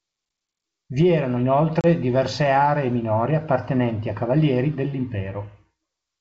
Vi erano inoltre diverse aree minori appartenenti a cavalieri dell'impero.